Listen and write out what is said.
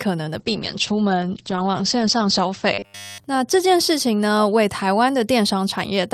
可能的避免出门，转往线上消费。那这件事情呢，为台湾的电商产业